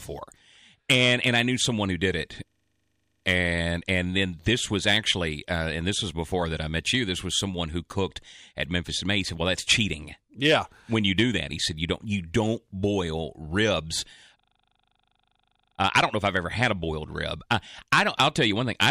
before and and I knew someone who did it, and and then this was actually, uh, and this was before that I met you. This was someone who cooked at Memphis in May. He said, "Well, that's cheating." Yeah. When you do that, he said you don't you don't boil ribs. Uh, I don't know if I've ever had a boiled rib. I, I don't. I'll tell you one thing. I